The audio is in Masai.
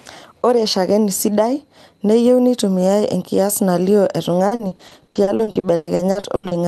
Ore shakeni sidai neyieu neitumiyai enkias nalio e tungani tialo nkibelekenyat oloing'ang'e.